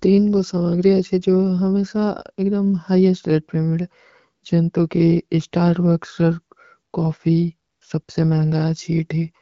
ତୀନ ଵୋ ସମାର୍ଗ ରହେ ହୈଂ, ଜୋ ହମେସା ଏକଡମ ହାଯେ ସ୍ଟେଟ ମେଂ ମିର୍ବାର ହୈ। ଜିନ୍ତୋ କୀ ସ୍ଟାର୍ଵକ୍ସର କୌଫୀ ସବସେ ମହେଂଗା ଅଚ୍ଛୀ ଥୀ।